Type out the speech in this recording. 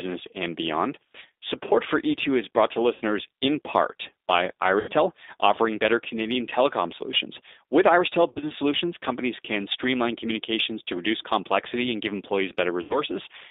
business and beyond. Support for E2 is brought to listeners in part by IrisTel, offering better Canadian telecom solutions. With IrisTel Business Solutions, companies can streamline communications to reduce complexity and give employees better resources.